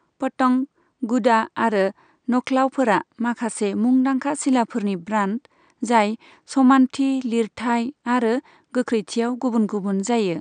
पतंग, गुडा आरो नखलाऊफोरा माखासे मुंदांखा सिलाफोरनि ब्रान्ड जाय समान्थि, लिरथाइ आरो गोख्रैथियाव गुबुन गुबुन जायो।